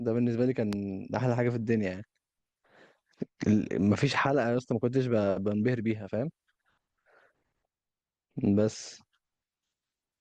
ده بالنسبه لي كان احلى حاجه في الدنيا يعني ال- مفيش حلقه يا اسطى ما كنتش ب- بنبهر بيها فاهم بس